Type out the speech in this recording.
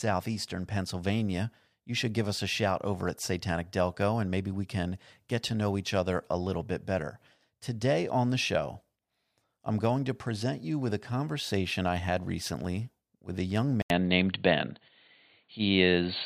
southeastern Pennsylvania, you should give us a shout over at Satanic Delco and maybe we can get to know each other a little bit better. Today on the show, I'm going to present you with a conversation I had recently with a young man named Ben. He is